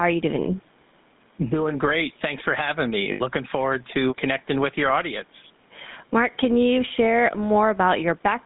are you doing? Doing great. Thanks for having me. Looking forward to connecting with your audience. Mark, can you share more about your